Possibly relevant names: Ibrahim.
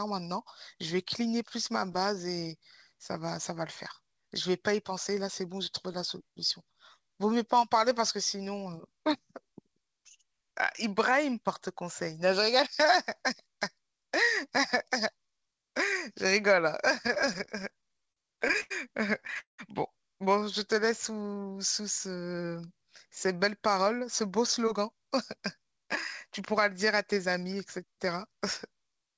maintenant. Je vais cligner plus ma base et ça va, ça va le faire. Je vais pas y penser. Là, c'est bon, j'ai trouvé la solution. Vaut mieux pas en parler parce que sinon, euh, ah, Ibrahim porte conseil. Non, je rigole, je rigole. hein. Bon, bon, je te laisse sous, sous ce- ces belles paroles, ce beau slogan. Tu pourras le dire à tes amis, etc.